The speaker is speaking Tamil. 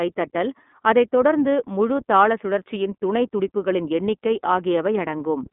கைதட்டல், அதைத் தொடர்ந்து முழு தாள சுழற்சியின் துணை துடிப்புகளின் எண்ணிக்கை ஆகியவை அடங்கும்.